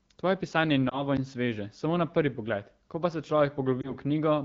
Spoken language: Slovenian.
Tvoje pisanje je novo in sveže samo na prvi pogled, ko pa se človek poglobi v knjigo,